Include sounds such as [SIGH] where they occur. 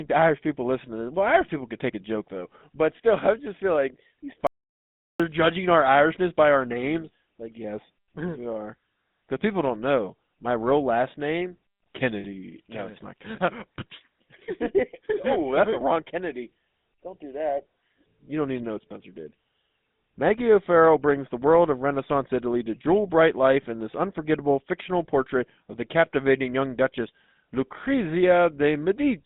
the Irish people listening. Well, Irish people could take a joke though, but still, I just feel like these fucking They're judging our Irishness by our names. Like, yes, yes we are, because [LAUGHS] people don't know my real last name Kennedy. Kennedy. No, it's not Kennedy. [LAUGHS] oh, that's the wrong Kennedy. Don't do that. You don't need to know what Spencer did. Maggie O'Farrell brings the world of Renaissance Italy to jewel bright life in this unforgettable fictional portrait of the captivating young Duchess Lucrezia de Medici